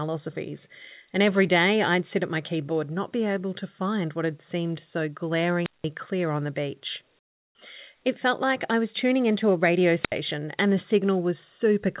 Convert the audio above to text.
Carlosophies. And every day I'd sit at my keyboard, not be able to find what had seemed so glaringly clear on the beach. It felt like I was tuning into a radio station and the signal was super